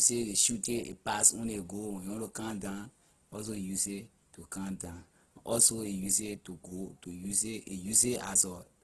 it ley shot it a pass on it a go when a want to come down also use it to come down also use it to go to use it a use it as a